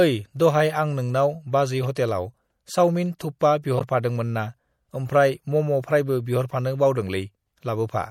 ओइ दहाय आं नोंनाव बाजै हटेलाव सावमिन थुक्पा बिहरफादोंमोनना ओमफ्राय म'म' फ्रायखौ बिहरफानो बावदोंलै, लाबोफा।